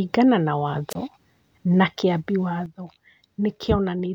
kũringana na Watho na Kĩambi Watho nĩ kĩonanĩtie